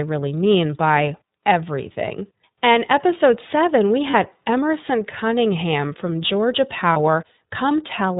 really mean by everything. And episode seven, we had Emerson Cunningham from Georgia Power come tell